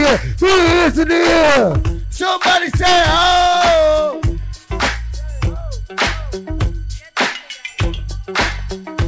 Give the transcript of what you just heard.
here. Who is in here? Somebody say, oh.